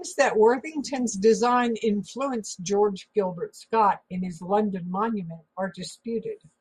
that Worthington's design influenced George Gilbert Scott in his London monument are disputed.